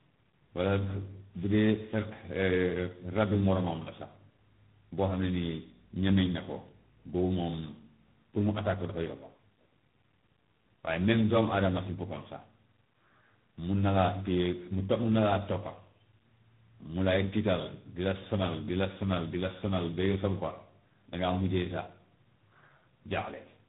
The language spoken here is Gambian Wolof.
walla bu dee rabi moromam la sax bo xam ne nii ñemeñ na ko boobu moom pour mu attaque ko dafay yomb, waaye même doomu adama si boppam sax mun na laa téye mu to- mun na laa toppa mu lay tiital, di la sonal di la sonal di la sonal ba yow sa boppa dangaa mujjee sax jaaxle.